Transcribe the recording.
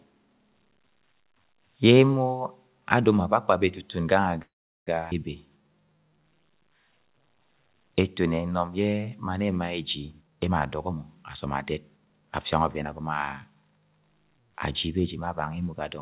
yẹ emo adomo avakpa bẹ etutun gange ga ebe etoni ẹnọm yẹ mann ẹma eji emo adọgọmọ asọm adẹt afianga ọvẹn agọmọ aji beji ma bang emo ga dọng.